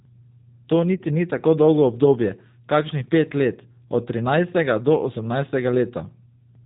To niti ni tako dolgo obdobje, kakšnih pet let, od trinajstega do osemnajstega leta.